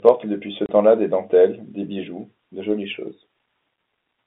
porte depuis ce temps-là des dentelles, des bijoux, de jolies choses.